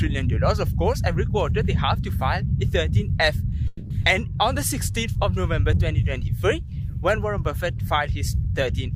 trillion. Of course, every quarter they have to file a 13F. And on the 16th of November 2023, when Warren Buffett filed his 13F,